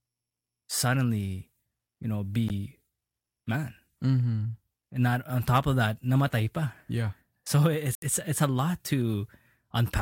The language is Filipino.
suddenly, you know, be man? Mhm. And not on top of that, namatay pa. Yeah. So it's it's it's a lot to unpack.